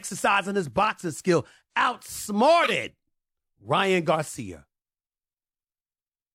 exercising his boxing skill outsmarted Ryan Garcia.